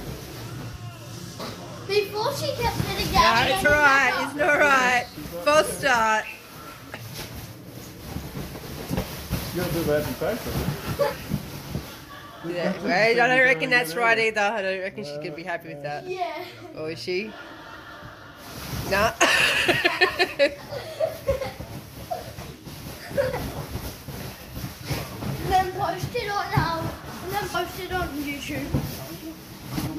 Before she kept hitting that. No, it's right. It's not right. False start. You gotta do that in paper. yeah, wait, I don't reckon that's right either. I don't reckon she's gonna be happy with that. Yeah. Or is she? No. on YouTube.